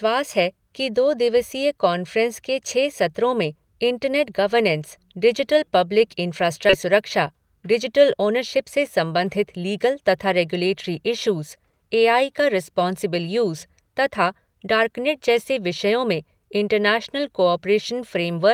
विश्वास है कि दो दिवसीय कॉन्फ़्रेंस के छः सत्रों में internet governance, digital public infrastructure की सुरक्षा, डिजिटल ऑनरशिप से संबंधित लीगल तथा रेगुलेटरी इशूज़, ए आई का रिस्पोंसिबल यूज़ तथा डार्क नेट जैसे विषयों में इंटरनैशनल कोऑपरेशन फ़्रेमवर्क